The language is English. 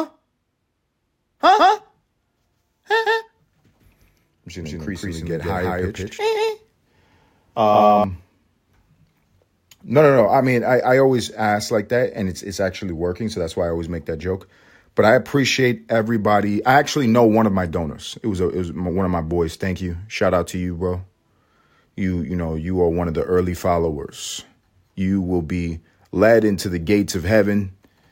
Huh? Huh? I'm just gonna increasingly get higher pitched. Eh? Um, no, no, no. I mean, I, I always ask like that, and it's it's actually working, so that's why I always make that joke. But I appreciate everybody. I actually know one of my donors. It was a, it was one of my boys. Thank you. Shout out to you, bro. You you know you are one of the early followers. You will be led into the gates of heaven,